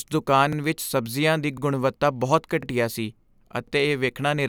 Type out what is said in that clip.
ਦੁਕਾਨ ਵਿੱਚ ਸਬਜ਼ੀਆਂ ਦੀ ਗੁਣਵੱਤਾ ਬਹੁਤ ਘਟੀਆ ਸੀ ਅਤੇ ਇਹ ਵੇਖਣਾ